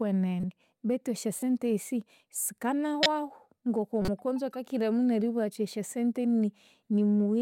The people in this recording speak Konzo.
kwenene betu esyasente esi, sikanahyahu kongoko omukonzo akakyiramunu eribugha athi esyasente nimugheni.